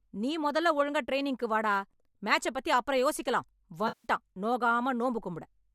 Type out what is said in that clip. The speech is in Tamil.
நீ மொதல்ல ஒழுங்கா ட்ரெய்னிங்க்கு வா டா. மேட்சப் பத்தி அப்புறம் யோசிக்கலாம். வந்துட்டான் நோகாம நோம்பு கும்புட.